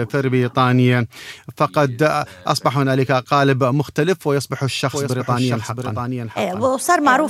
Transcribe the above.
في بريطانيا فقد أصبح هنالك قالب مختلف ويصبح الشخص بريطانيا حقا إيه، وصار معروف